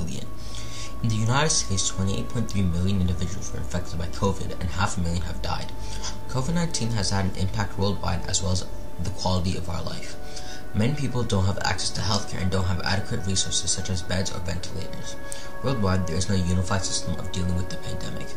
million. In the United States, 28.3 million individuals were infected by COVID and half a million have died. COVID 19 has had an impact worldwide as well as the quality of our life. Many people don't have access to healthcare and don't have adequate resources such as beds or ventilators. Worldwide, there is no unified system of dealing with the pandemic.